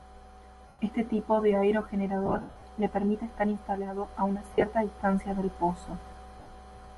Este tipo de aerogenerador le permite estar instalado a una cierta distancia del pozo.